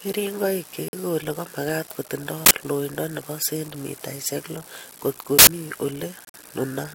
Keringonik che kikole komakat kotindoi loindo nebo sentimitaishek lo ngot ko mi ole nunat